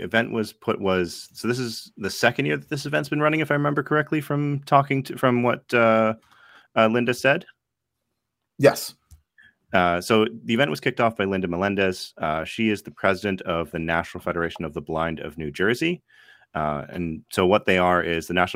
event was put was so this is the second year that this event's been running, if I remember correctly, from talking to from what uh, uh, Linda said. Yes. Uh, so the event was kicked off by Linda Melendez. she is the president of the National Federation of the Blind of New Jersey. Uh, and so, what they are is the National